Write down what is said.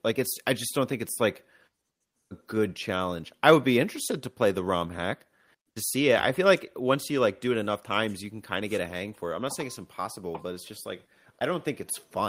Like it's I just don't think it's like a good challenge. I would be interested to play the ROM hack to see it. I feel like once you like do it enough times, you can kind of get a hang for it. I'm not saying it's impossible, but it's just like I don't think it's fun.